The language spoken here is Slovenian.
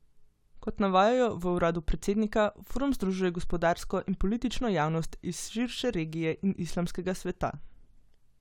Kot navajajo v uradu predsednika, forum združuje gospodarsko in politično javnost iz širše regije in islamskega sveta.